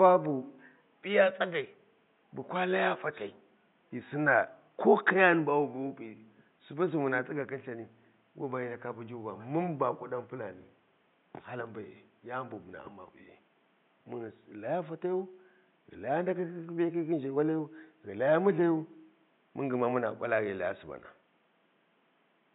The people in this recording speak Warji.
ba bu P’iyatsagai bu kwa laya fatai ghi Sinna ko kayana ba wu bhuwi wi P’i Suban Subu muna tsiga khin lthini wai ba hyi ndaka buja Va mun Bako Dafulani, halan be’e yani bu muna umma be’e mun ghi laya fatayu ghi ghi laya multhi yu mun ga muna ƙwala’a ghi kaya subana.